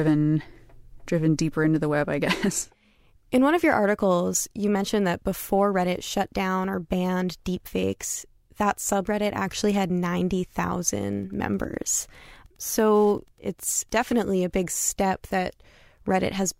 driven, driven deeper into the web, I guess. In one of your articles, you mentioned that before Reddit shut down or banned deepfakes, that subreddit actually had 90,000 members. So it's definitely a big step that Reddit has